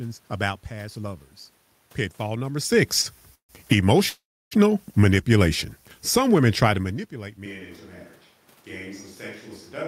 about past lovers. Pitfall number six emotional manipulation. Some women try to manipulate men into marriage. Games of sexual seduction, unplanned